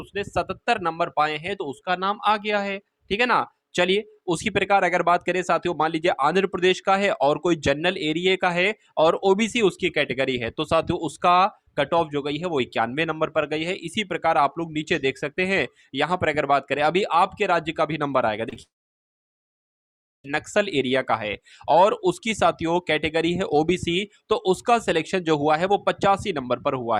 उसने सतहत्तर नंबर पाए हैं तो उसका नाम आ गया है ठीक है ना चलिए उसी प्रकार अगर बात करें साथियों मान लीजिए आंध्र प्रदेश का है और कोई जनरल एरिए का है और ओबीसी उसकी कैटेगरी है तो साथियों उसका कट ऑफ जो गई है वो इक्यानवे नंबर पर गई है इसी प्रकार आप लोग नीचे देख सकते हैं यहाँ पर अगर बात करें अभी आपके राज्य का भी नंबर आएगा देखिए नक्सल एरिया का है और उसकी साथियों कैटेगरी है ओबीसी तो उसका सिलेक्शन जो हुआ है वो पचासी नंबर पर हुआ